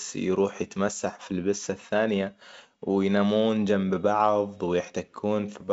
يروح يتمسح في البسة الثانية وينامون جمب بعض ويحتكون في